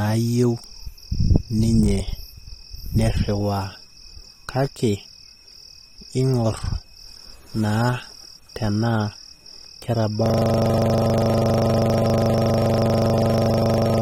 naayieu niriwaaa kake ingor naa